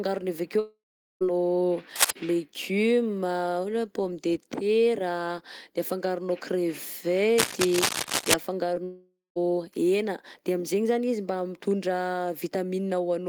fangarony avy akeo afangaronao legioma ohatra hoe pomme de terra, de afangarinao crevette, de afangaronao hena, de am'zaigny zany izy mba mitondra vitamine ho anao